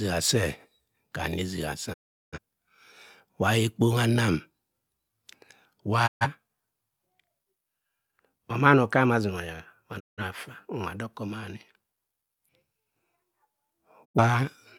se kam ame izizia sam wa ka ekpone a nnam waa oman okaam asim oyakka mam affa mwa dok ko omamni waa